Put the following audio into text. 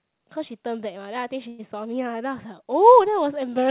cause she turn back mah then I think she saw me lah then I was like oh that was